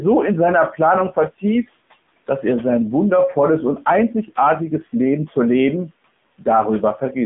so in seiner Planung vertieft, dass er sein wundervolles und einzigartiges Leben zu leben darüber